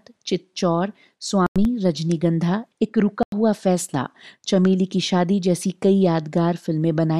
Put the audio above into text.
चित्चौर स्वामी रजनीगंधा एक रुका हुआ फैसला चमेली की शादी जैसी कई यादगार फिल्में बनाई